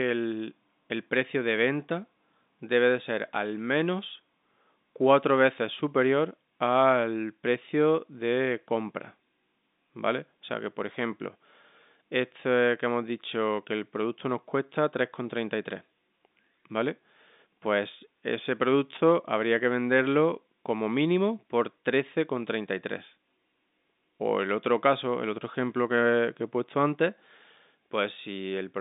el, el precio de venta debe de ser al menos cuatro veces superior al precio de compra. ¿Vale? O sea que, por ejemplo, este que hemos dicho que el producto nos cuesta 3,33. ¿Vale? Pues ese producto habría que venderlo como mínimo por 13,33. O el otro caso, el otro ejemplo que, he puesto antes, pues si el